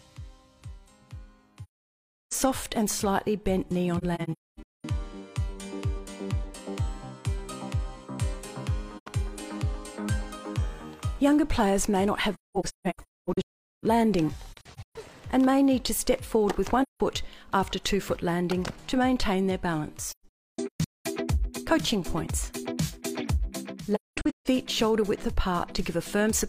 soft and slightly bent knee on landing. Younger players may not have the core strength to hold a two foot landing and may need to step forward with one foot after two foot landing to maintain their balance. Coaching points Land with feet shoulder width apart to give a firm